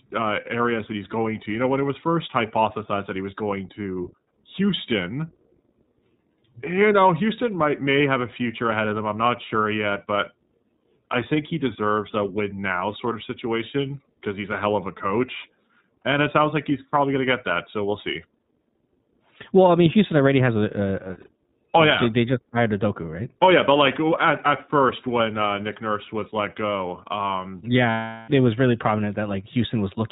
uh, areas that he's going to, you know, when it was first hypothesized that he was going to Houston you know, Houston might may have a future ahead of them. I'm not sure yet, but I think he deserves a win now sort of situation because he's a hell of a coach, and it sounds like he's probably going to get that. So we'll see. Well, I mean, Houston already has a, Oh like, yeah, they just hired Udoka, right? Oh yeah, but like at, at first when uh, Nick Nurse was let go, um, yeah, it was really prominent that like Houston was